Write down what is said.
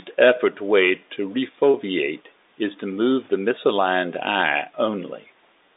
least-effort way to refoveate is to move the misaligned eye only.